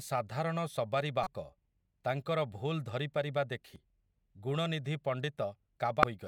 ସାଧାରଣ ସବାରି ବାହକ, ତାଙ୍କର ଭୁଲ୍ ଧରିପାରିବା ଦେଖି, ଗୁଣନିଧି ପଣ୍ଡିତ କାବା ହୋଇଗଲେ